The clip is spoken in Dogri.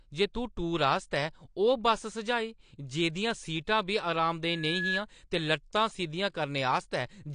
जे तूं टूरै आस्तै ओह् बस सुझाई जेह्दियां सीटां बी अरामदेह् नेईं हियां ते लत्तां सिद्धियां करने आस्तै